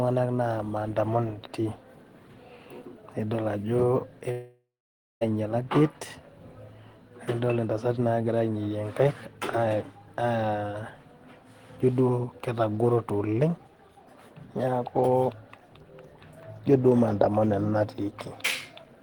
tung'anak na maandamano etii idol ajo keidipa ainyala gate idol intasati nagira ainyoyie nkaik aaa jo duo ketagorote oleng neaku joo duo Maandamano ena natiiki